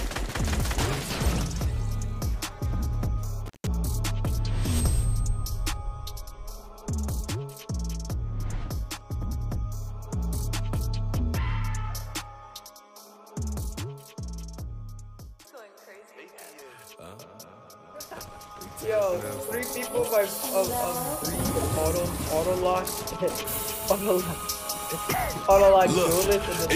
Yo, three people by um, um three auto auto lost. Auto like, Look,